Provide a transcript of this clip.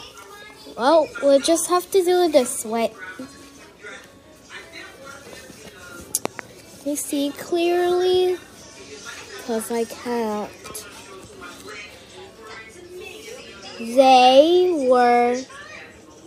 Well, we'll just have to do it this way. you see clearly? Because I can't. They were